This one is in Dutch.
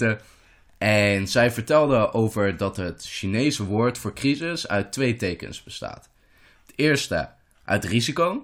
En zij vertelde over dat het Chinese woord voor crisis uit twee tekens bestaat. Het eerste uit risico